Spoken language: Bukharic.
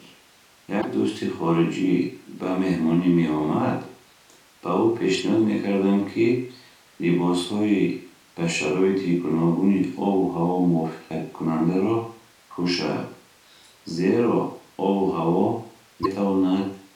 дӯсти хориҷӣ ба меҳмонӣ меомад, ба ӯ пешниҳод мекардам, ки либосҳои ба шароити гуногуни обу ҳаво мувофиқат кунандаро пушад, зеро обу ҳаво метавонад